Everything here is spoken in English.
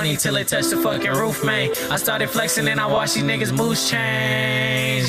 money till it touched the fucking roof, man. I started flexing and I watched these niggas moves change.